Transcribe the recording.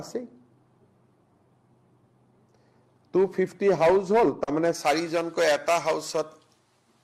আছেই two fifty house হ'ল তাৰমানে চাৰিজনকৈ এটা হাউচত